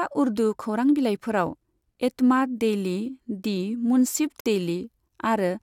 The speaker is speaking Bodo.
उर्दु खौरां बिलाइफोराव Etemaad daily, the Munsif daily आरो